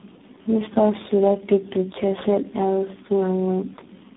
which bus should I take to Chesed El